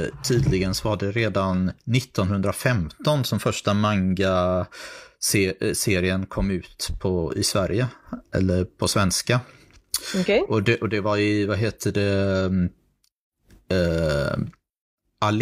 tydligen så var det redan 1915 som första manga-serien eh, kom ut på, i Sverige, eller på svenska. Okay. Och, det, och det var i, vad heter det, mm, eh,